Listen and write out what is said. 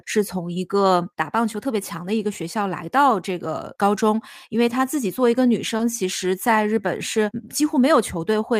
是从一个打棒球特别强的一个学校来到这个高中，因为她自己作为一个女生，其实在日本是几乎没有球队会